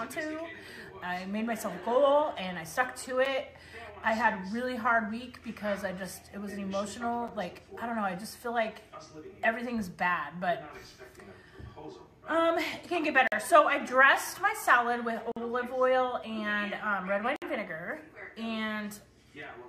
to. I made myself a goal and I stuck to it. I had a really hard week because I just it was an emotional like I don't know I just feel like everything's bad but um it can get better so I dressed my salad with olive oil and um, red wine vinegar and uh,